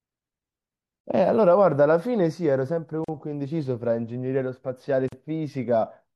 Eh, allora, guarda, alla fine sì, ero sempre comunque indeciso fra ingegneria aerospaziale e fisica,